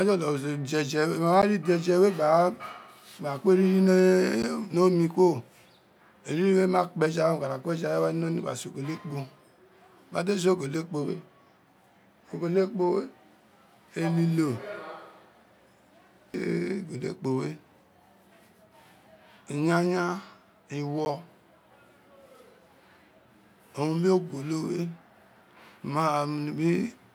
jolo jeje we ene wa ri jeje we gba kori omi kuro eri eri we ma kpa eja ka da ko eja we wa ni iloli gba da se ogolo ekpo bate tse ogolo ekpo okpolo ekpo we elilo egolo ekpo we iyan yan iwo owun biri ogolo we